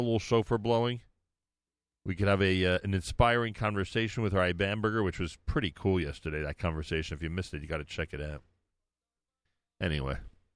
Elul shofar blowing. We could have a uh, an inspiring conversation with Ray Bamberger, which was pretty cool yesterday. That conversation, if you missed it, you got to check it out. Anyway,